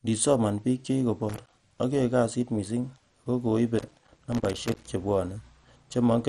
Indisoman bik che kikobor, ak yoe kasit missing ak ko koibe napasisiek chebwone, che mongen